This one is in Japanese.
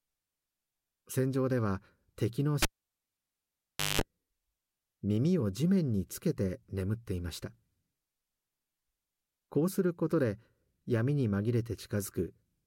戦場では敵の耳を地面につけて眠っていましたこうすることで闇に紛れて近づく